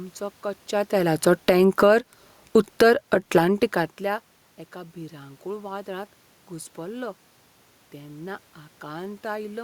आमचो कच्च्या तेलाचो टॅंकर उत्तर अटलांटिकांतल्या एका भिरांकूळ वादळांत घुस्पल्लो तेन्ना आकांत आयिल्लो